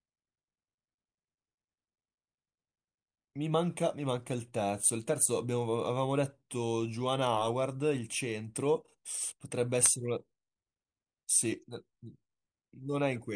Mi manca, mi manca il terzo. Il terzo abbiamo- avevamo detto Joanna Howard, il centro. Potrebbe essere una... Sì, non è in